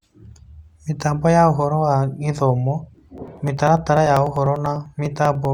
Mĩtambo ya ũhoro wa gĩthomo, mĩtaratara ya ũhoro na mĩtambo